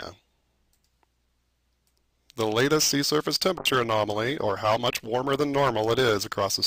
The latest sea surface temperature anomaly, or how much warmer than normal it is across the